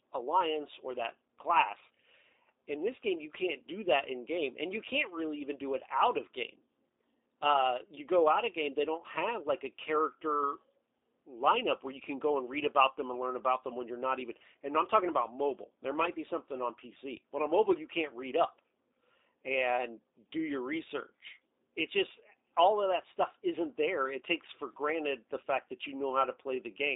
alliance or that class. In this game, you can't do that in game, and you can't really even do it out of game. Uh, you go out of game, they don't have like a character lineup where you can go and read about them and learn about them when you're not even and I'm talking about mobile. There might be something on PC, but on mobile you can't read up and do your research. It's just all of that stuff isn't there. It takes for granted the fact that you know how to play the game.